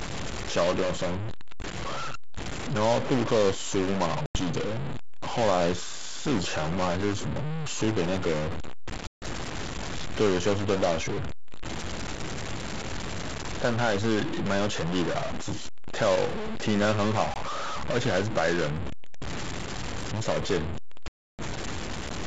脚扭伤，然后杜克输嘛，我记得后来四强嘛还是什么输给那个对的休斯顿大学。但他也是蛮有潜力的啊只跳体能很好，而且还是白人，很少见